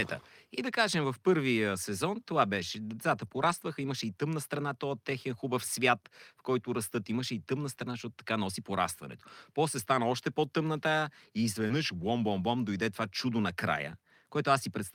И да кажем, в първия сезон това беше. Децата порастваха, имаше и тъмна страна, то от техен хубав свят, в който растат, имаше и тъмна страна, защото така носи порастването. После стана още по-тъмната и изведнъж бом-бом-бом дойде това чудо накрая, което аз си представям,